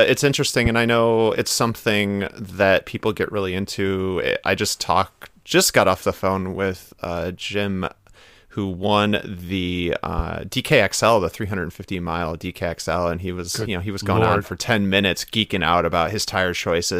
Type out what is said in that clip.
it's interesting and I know it's something that people get really into. I just talk just got off the phone with uh, Jim who won the uh, DKXL, the 350 mile DKXL, and he was Good you know he was going Lord. on for 10 minutes geeking out about his tire choices